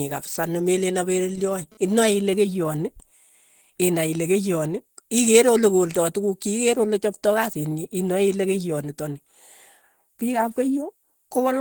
nyi kapsa nemeleen apere lyoin, inae ile keiyoot ni, inai ile keiyot ni, ikeere olekoldoi tukuuk chiik, ikeere olechpatoi kasiit nyi inae ile keiyot nitoni, piik ap keiyo,